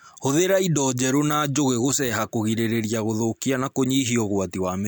Hũthĩra indo theru na njũgĩ gũceha kũgirĩrĩria gũthũkia na kũnyihia ũgwati wa